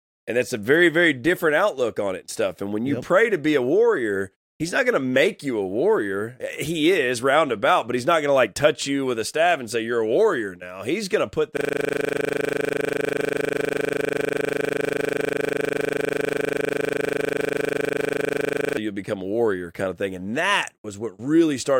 And that's a very very different outlook on it stuff. And when you yep. pray to be a warrior. He's not going to make you a warrior. Eh, he is roundabout, but he's not going to like touch you with a staff and say you're a warrior now. He's going to put you'll become a warrior kind of thing. And that was what really started